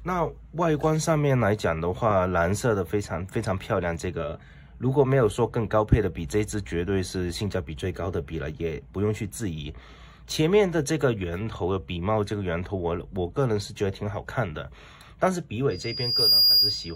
那外观上面来讲的话，蓝色的非常非常漂亮。这个如果没有说更高配的笔，这支绝对是性价比最高的笔了，也不用去质疑。前面的这个圆头的笔帽，这个圆头我我个人是觉得挺好看的，但是笔尾这边个人还是喜